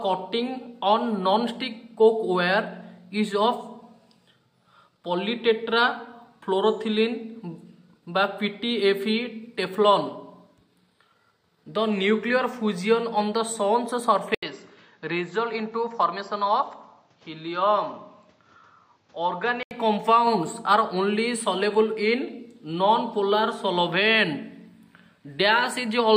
coating on non stick cookware is of polytetrafluoroethylene বা PTFE Teflon the nuclear fusion on the sun's surface result into formation of helium organic compounds are only soluble in non polar solvent dash is